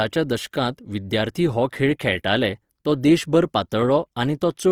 दशकांत विद्यार्थी हो खेळ खेळटाले, तो देशभर पातळ्ळो आनी तो